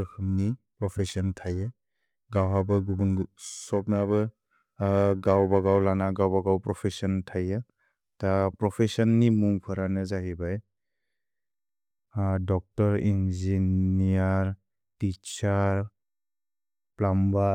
रक्सुम्नि profession ऐअ। गौ हब गुबुन्-गुबुन्। सोप्न हब गौ ब गौ लन, गौ ब गौ प्रोफेसियोन् ऐअ। अ प्रोफेसियोन्नि मुन्ग्अरने जहि बै। Doctor, engineer, teacher, plumber,